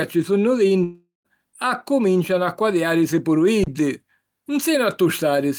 ci sunnu dintra accumìncianu a quadiàrisi puru iddi nsinu a tustàrisi.